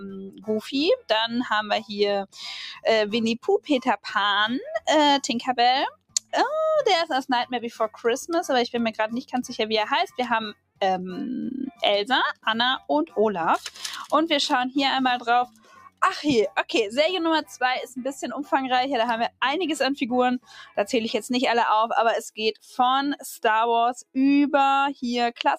Goofy. Dann haben wir hier äh, Winnie Pooh, Peter Pan, äh, Tinkerbell. Oh, der ist aus Nightmare Before Christmas, aber ich bin mir gerade nicht ganz sicher, wie er heißt. Wir haben ähm, Elsa, Anna und Olaf. Und wir schauen hier einmal drauf. Ach hier, okay. Serie Nummer 2 ist ein bisschen umfangreicher. Da haben wir einiges an Figuren. Da zähle ich jetzt nicht alle auf, aber es geht von Star Wars über hier klassische